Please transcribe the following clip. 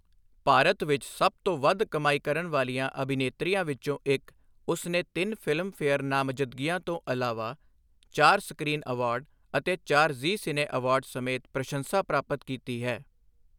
ਭਾਰਤ ਵਿੱਚ ਸਭ ਤੋਂ ਵੱਧ ਕਮਾਈ ਕਰਨ ਵਾਲੀਆਂ ਅਭਿਨੇਤਰੀਆਂ ਵਿੱਚੋਂ ਇੱਕ, ਉਸ ਨੇ ਤਿੰਨ ਫ਼ਿਲਮਫੇਅਰ ਨਾਮਜ਼ਦਗੀਆਂ ਤੋਂ ਇਲਾਵਾ ਚਾਰ ਸਕ੍ਰੀਨ ਅਵਾਰਡ ਅਤੇ ਚਾਰ ਜ਼ੀ ਸਿਨੇ ਅਵਾਰਡ ਸਮੇਤ ਪ੍ਰਸ਼ੰਸਾ ਪ੍ਰਾਪਤ ਕੀਤੀ ਹੈ।